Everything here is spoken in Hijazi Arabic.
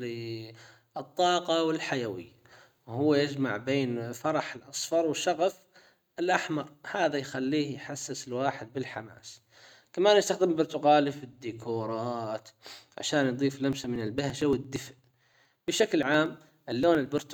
الطاقة والحيوية وهو يجمع بين فرح الاصفر وشغف الاحمر هذا يخليه يحسس الواحد بالحماس كمان يستخدم البرتقالي في الديكورات عشان يضيف لمسة من البهجة والدفء بشكل عام اللون